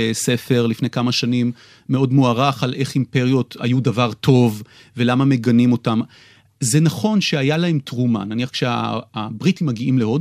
ספר לפני כמה שנים מאוד מוערך על איך אימפריות היו דבר טוב ולמה מגנים אותם. זה נכון שהיה להם תרומה. נניח כשהבריטים מגיעים להודו,